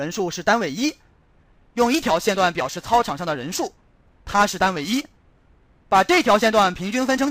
人数是单位一，用一条线段表示操场上的人数，它是单位一，把这条线段平均分成